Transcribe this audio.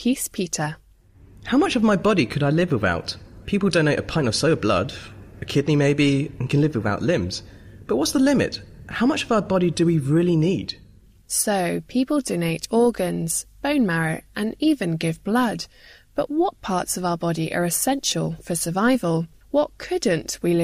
Peace Peter. How much of my body could I live without? People donate a pint or so of blood, a kidney maybe, and can live without limbs. But what's the limit? How much of our body do we really need? So, people donate organs, bone marrow, and even give blood. But what parts of our body are essential for survival? What couldn't we live